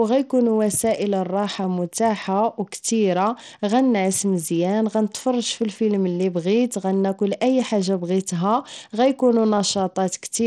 غيكونو وسائل الراحة متاحة و كتيرة غنعس مزيان غنتفرج الفيلم الي بغيت غناكل اي حاجة بغيتها غيكونو نشاطات